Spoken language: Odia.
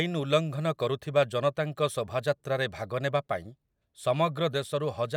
ଆଇନ୍ ଉଲ୍ଲଂଘନ କରୁଥିବା ଜନତାଙ୍କ ଶୋଭାଯାତ୍ରାରେ ଭାଗ ନେବା ପାଇଁ ସମଗ୍ର ଦେଶରୁ ହଜାର